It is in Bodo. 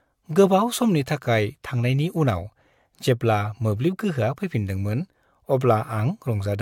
गोबाव समनि थाखाय थांनायनि उनाव जेब्ला मोब्लिब गोहोआ फैफिनदोंमोन अब्ला आं